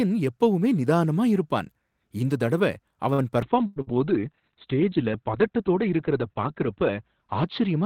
எப்பவுமே நிதானமா இருப்பான், இந்ததடவ அவன் பெர்ஃபாம் பண்ணும் போது ஸ்டேஜ்ல பதட்டத்தோட இருக்குறத பாக்குறப்ப ஆச்சரியமா